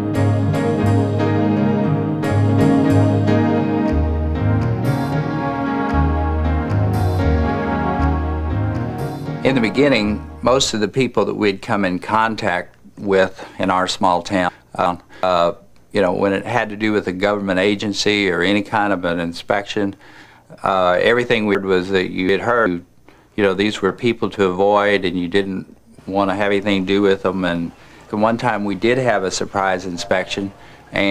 In the beginning, most of the people that we'd come in contact with in our small town, uh, you know, when it had to do with a government agency or any kind of an inspection, uh, everything we had heard was that you, you know, these were people to avoid and you didn't want to have anything to do with them. And one time we did have a surprise inspection,